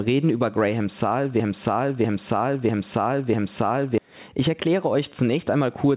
Reden über Grahams Zahl Ich erkläre euch zunächst einmal kurz,